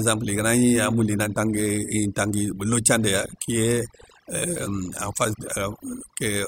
éxemple igagni a mouli ina tangué tangui, lothiandé ya, kiyé, en face ké